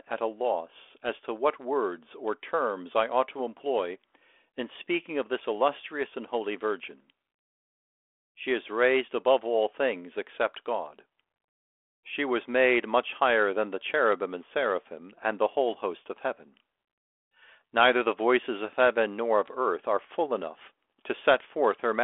at a loss as to what words or terms I ought to employ in speaking of this illustrious and holy Virgin. She is raised above all things except God. She was made much higher than the cherubim and seraphim and the whole host of heaven. Neither the voices of heaven nor of earth are full enough to set forth her